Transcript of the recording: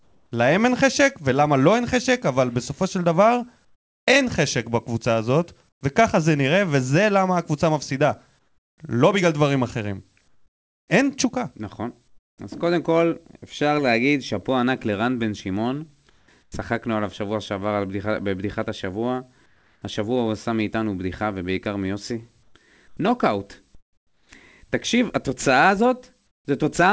להם אין חשק, ולמה לא אין חשק, אבל בסופו של דבר, אין חשק בקבוצה הזאת, וככה זה נראה, וזה למה הקבוצה מפסידה. לא בגלל דברים אחרים. אין תשוקה. נכון. אז קודם כל, אפשר להגיד שאפו ענק לרן בן שמעון, צחקנו עליו שבוע שעבר על בדיחה, בבדיחת השבוע. השבוע הוא עשה מאיתנו בדיחה, ובעיקר מיוסי. נוקאוט. תקשיב, התוצאה הזאת, זו תוצאה